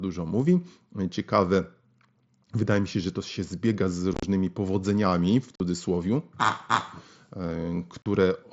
dużo mówi. Ciekawe, wydaje mi się, że to się zbiega z różnymi powodzeniami w cudzysłowie. E, które